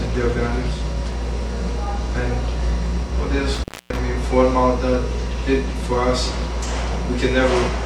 and their values? And what is mean, for Malta did for us we can never